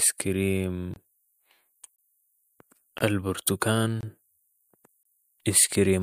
،اسكريم البرتكان ،اسكريم